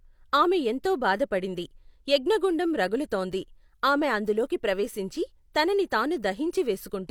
ఆమె ఎంతో బాధపడింది, యజ్ఞగుండం రగులుతోంది, ఆమె అందులోకి ప్రవేశించి తనని తాను దహించి వేసుకుంటుంది.